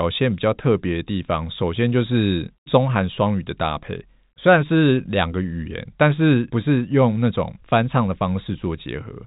现比较特别的地方。首先就是中韩双语的搭配，虽然是两个语言，但是不是用那种翻唱的方式做结合，